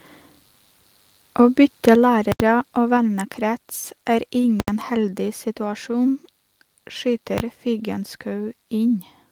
Å bytte lærere og vennekrets er ingen heldig situasjon, skyter Figenschou inn.